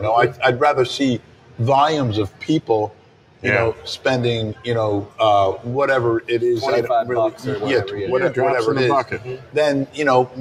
know, I, would rather see volumes of people, you yeah. know, spending, you know, uh, whatever it is. Twenty-five really, bucks or whatever. Yeah, yeah whatever, it is. Mm-hmm. Then you know,